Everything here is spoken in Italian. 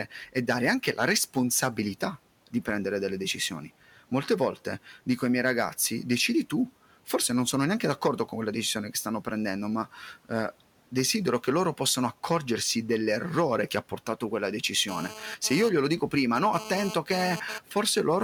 e dare anche la responsabilità di prendere delle decisioni. Molte volte dico ai miei ragazzi decidi tu forse non sono neanche d'accordo con quella decisione che stanno prendendo, ma eh, desidero che loro possano accorgersi dell'errore che ha portato quella decisione. Se io glielo dico prima, no, attento che forse loro